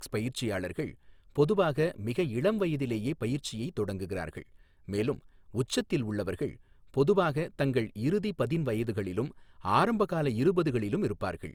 பயிற்சியாளர்கள் பொதுவாக மிக இளம் வயதிலேயே பயிற்சியைத் தொடங்குகிறார்கள், மேலும் உச்சத்தில் உள்ளவர்கள் பொதுவாக தங்கள் இறுதி பதின் வயதுகளிலும் ஆரம்ப கால இருபதுகளிலும் இருப்பார்கள்.